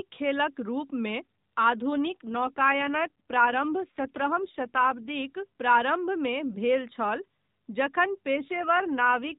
खेलक रूपमे आधुनिक नौकायनक प्रारम्भ सत्रहम शताब्दीक प्रारम्भमे भेल छल जखन पेशेवर नाविक